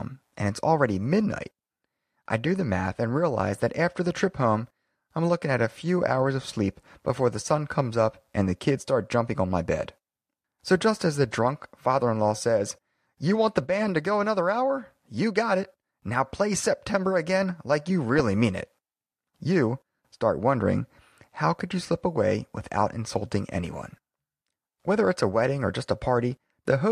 and it's already midnight. I do the math and realize that after the trip home, I'm looking at a few hours of sleep before the sun comes up and the kids start jumping on my bed. So, just as the drunk father in law says, You want the band to go another hour? You got it. Now play September again like you really mean it. You start wondering how could you slip away without insulting anyone? Whether it's a wedding or just a party, the